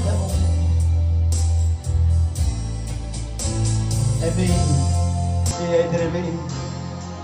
di eternamente